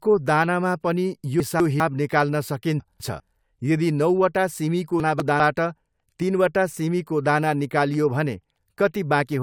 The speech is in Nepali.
दानामा पनि याे हिसाब निकाल्न सकिन्छ यदि नाैवटा सिमीकाे दानाबाट तिनवटा सिमीकाे दाना निकालियाे भने कति बाँकी